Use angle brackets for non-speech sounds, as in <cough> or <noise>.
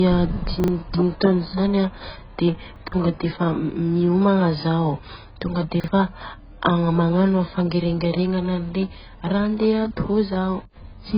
<hesitation> dimy taona zany an, de tonga de miomagna zaho, tonga defa aa magnano a fangerengeregna ny ra handeha atô zaho. Tsy